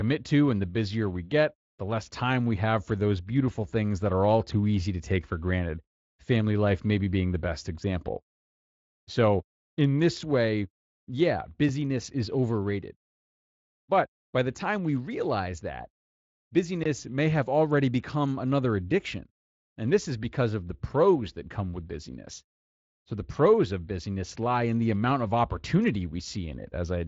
commit to and the busier we get, the less time we have for those beautiful things that are all too easy to take for granted, family life maybe being the best example. So, in this way, yeah, busyness is overrated. But by the time we realize that, busyness may have already become another addiction. And this is because of the pros that come with busyness. So the pros of busyness lie in the amount of opportunity we see in it, as I